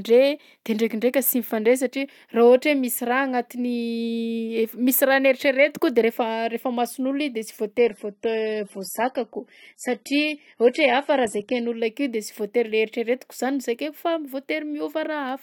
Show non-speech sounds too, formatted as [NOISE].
de ndraikindraika sy mifandray satria raha ohatra hoe misy raha agnatin'ny [HESITATION] ef- misy raha niheritreretiko io de rehefa rehefa amason'olona io de sy voatery voat- [HESITATION] voazakako satria ohatra hoe hafa raha zakain'olona akeo de sy voatery le heritreretiko zany zakaiko fa voatery miova raha hafa.